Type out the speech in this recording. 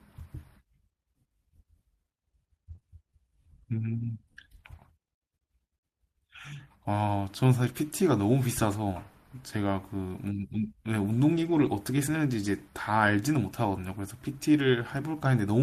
아, 저는 사실 PT가 너무 비싸서 제가 그 운- 운- 네, 운동기구를 어떻게 쓰는지 이제 다 알지는 못하거든요. 그래서 PT를 해볼까 했는데 너무